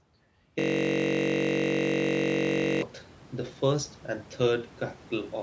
Its the first and third capital of